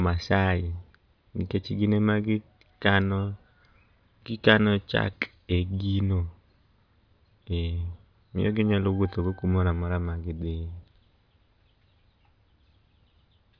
Maasai nikech gin ema gikano gikano chak e gino, eh miyo ginyalo wuothogo kumoro amora ma gidhiye.